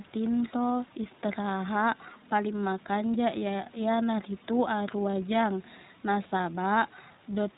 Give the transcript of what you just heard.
matinro istirahat paling makanjaq iya- iyanaritu arua jang nasabaq